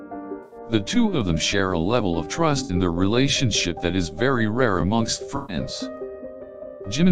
The two of them share a level of trust in their relationship that is very rare amongst friends. Jimin